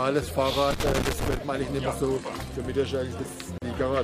normales Fahrrad, äh, das fällt mir eigentlich nicht mehr so. Für mich ist eigentlich das Liegerad